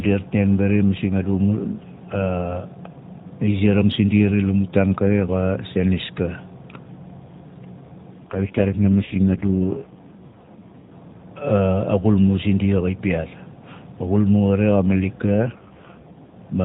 dir rataain bari masing a mun iziaring sindia xari la mun taan kari xa senis kawit kaarik na masing a du a xulmua zindia xaipiyaat. A xulmua xari xa malik ka ma